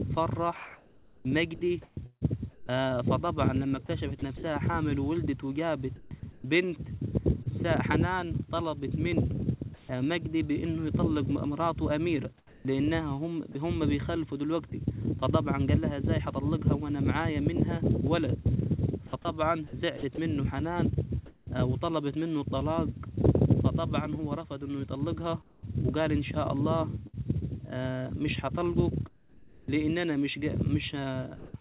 فرح مجدي آه، فطبعا لما اكتشفت نفسها حامل وولدت وجابت بنت حنان طلبت من آه، مجدي بانه يطلق مراته اميره لانها هم هم بيخلفوا دلوقتي فطبعا قال لها ازاي هطلقها وانا معايا منها ولد فطبعا زعلت منه حنان آه، وطلبت منه الطلاق فطبعا هو رفض انه يطلقها وقال ان شاء الله آه، مش هطلقك لان انا مش جا مش ه... آه،